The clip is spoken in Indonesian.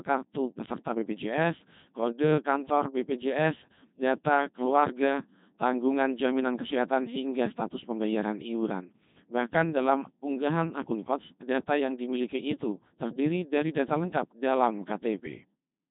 kartu peserta BPJS, kode kantor BPJS, data keluarga, tanggungan jaminan kesehatan hingga status pembayaran iuran. Bahkan dalam unggahan akun Kots, data yang dimiliki itu terdiri dari data lengkap dalam KTP.